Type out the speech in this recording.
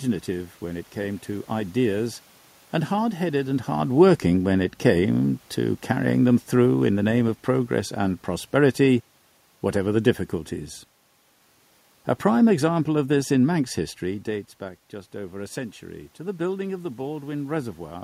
imaginative when it came to ideas, and hard headed and hard working when it came to carrying them through in the name of progress and prosperity, whatever the difficulties. A prime example of this in Manx history dates back just over a century to the building of the Baldwin Reservoir